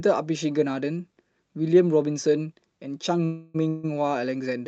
Abisheganaden William Robinson and Chan Meng Wah Alexander